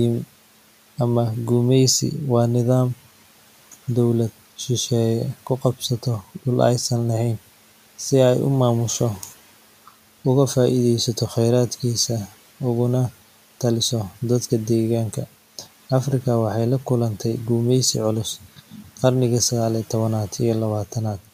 ama gumeysi waa nidaam dowlada shisheeye ku qabsato dul aay san leheen si aay umamusho ugu faidesato kheradkiisa, uguna taliso dadka daganka, Africa waxeey la kulante gumeysi culus qarnigi sagaal iyo tabanaad iyo labaatanaad,